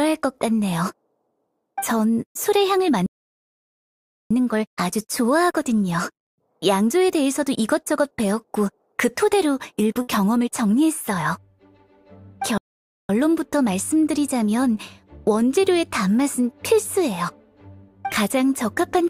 할 것 같네요. 전 술의 향을 맡는 걸 아주 좋아하거든요. 양조에 대해서도 이것저것 배웠고 그 토대로 일부 경험을 정리했어요. 결론부터 말씀드리자면 원재료의 단맛은 필수예요. 가장 적합한